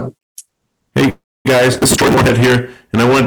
hey guys, this is Jordan Moorhead here, and I wanted